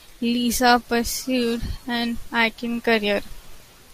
Lisa pursued an acting career.